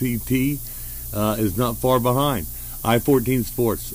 uh, is not far behind. I 14 Sports.